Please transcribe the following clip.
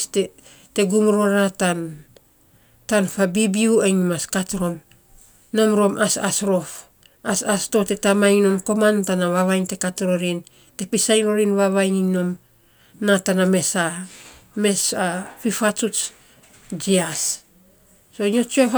te gum rora tan fabibiu, ai mas kat rom, kat rom nom rom asas rof. Asas to te tamai non koman tana vavainy to te kat roin, te pisainy rori vavainy iny nom nat tana mesa mesa fifatsuts jias so nyo tsue